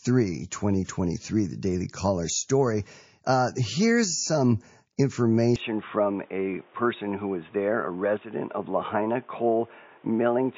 2023, the Daily Caller story. Uh, here's some information from a person who was there, a resident of Lahaina, Cole Millington,